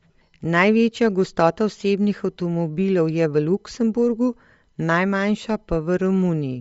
Največja gostota osebnih avtomobilov je v Luksemburgu, najmanjša pa v Romuniji.